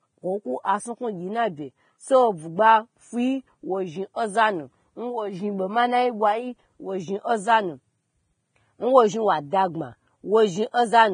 kwo kw asuku gyinobe so bugba fuyi wo zhn ozana nwo zhn bomana zhoiyi, wo zhn oza nu owa zhn wa dagbma wo zhn ozanu